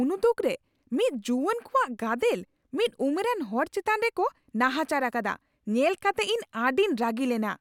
ᱩᱱᱩᱫᱩᱜ ᱨᱮ ᱢᱤᱫ ᱡᱩᱣᱟᱹᱱ ᱠᱚᱣᱟᱜ ᱠᱟᱫᱮᱞ ᱢᱤᱫ ᱩᱢᱮᱨᱟᱱ ᱦᱚᱲ ᱪᱮᱛᱟᱱ ᱨᱮ ᱠᱚ ᱱᱟᱦᱟᱪᱟᱨ ᱟᱠᱟᱫᱟ ᱧᱮᱞ ᱠᱟᱛᱮ ᱤᱧ ᱟᱹᱰᱤᱧ ᱨᱟᱹᱜᱤ ᱞᱮᱱᱟ ᱾